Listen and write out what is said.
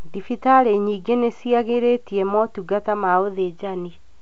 Thibitari nyingi nĩciagĩrĩtie motungata ma ũthinjani.